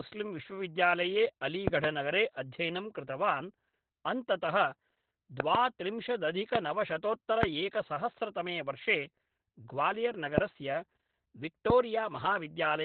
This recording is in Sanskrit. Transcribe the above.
अलीगढमुस्लिमविश्वविद्यालये अलीगढनगरे अध्ययनं कृतवान् अन्ततः द्वात्रिंशदधिकनवशतोत्तरएकसहस्रतमे वर्षे ग्वालियर् नगरस्य विक्टोरियामहाविद्यालयात्